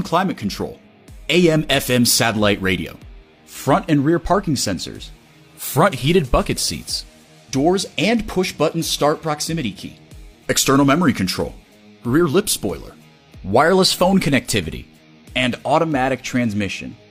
climate control, AM FM satellite radio, front and rear parking sensors, front heated bucket seats, doors and push button start proximity key, external memory control, rear lip spoiler, wireless phone connectivity, and automatic transmission.